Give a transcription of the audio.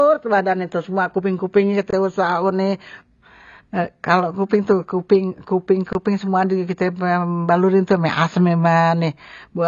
semua badannye kuping kupingnye kite usap, kalo kuping, kuping kuping kupingnye semua kite balurin tuh ama asem